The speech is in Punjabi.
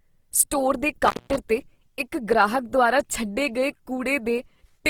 ਸਟੋਰ ਦੇ 'ਤੇ ਇਕ ਗ੍ਰਾਹਕ ਦੁਆਰਾ ਛੱਡੇ ਗਏ ਕੂੜੇ ਦੇ